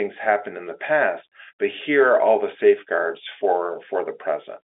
things happened in the past, but here are all the safeguards for, for the present.